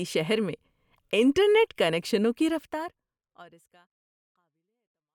شہر میں انٹرنیٹ کنکشنوں کی رفتار اور اس کا قابل اعتماد